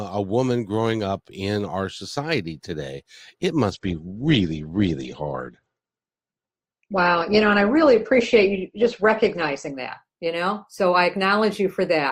a woman growing up in our society today it must be really really hard wow you know and i really appreciate you just recognizing that you know so i acknowledge you for that